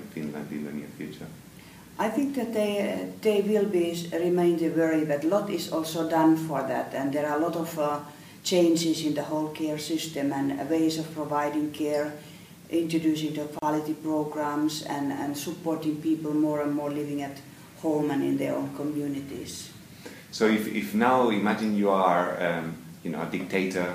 in Finland in the near future? I think that they they will be remain the worry, but a lot is also done for that, and there are a lot of uh, changes in the whole care system and ways of providing care, introducing the quality programs and, and supporting people more and more living at home and in their own communities. So if, if now imagine you are um, you know a dictator,